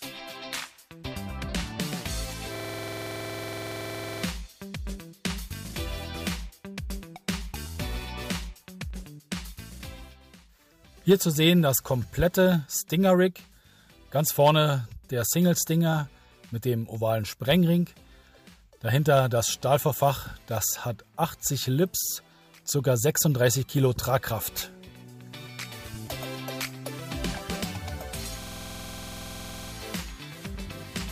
Hier zu sehen das komplette Stinger-Rig. Ganz vorne der Single-Stinger mit dem ovalen Sprengring. Dahinter das Stahlverfach, das hat 80 Lips, ca. 36 Kilo Tragkraft.